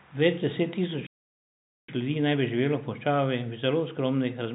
Več deset tisoč ljudi naj bi živelo v puščavi v zelo skromnih